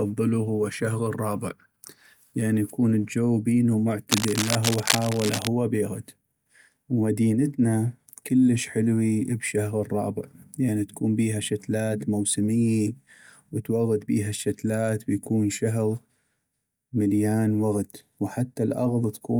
افضلو هو شهغ الرابع لأن يكون الجو بينو معتدل لا هو حاغ ولا هو بيغد ، ومدينتنا كلش حلوي بشهغ الرابع لأن تكون بيها شتلات موسميي ، وتوغد بيها الشتلات ويكون شهغ مليان وغد ، وحتى الاغض تكون